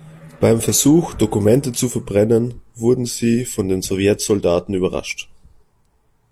Beim Versuch, Dokumente zu verbrennen, wurden sie von den Sowjet-Soldaten überrascht.